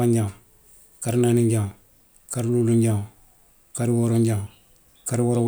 sabanjaŋo. kari naaninjaŋo, kari luulunjaŋo, kari wooronjaŋo, kari